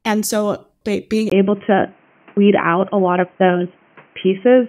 And so being able to weed out a lot of those pieces